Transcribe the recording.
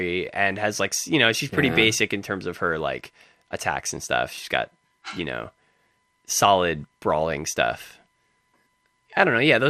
and has like you know she's pretty yeah. basic in terms of her like attacks and stuff. She's got you know solid brawling stuff. I don't know. Yeah, those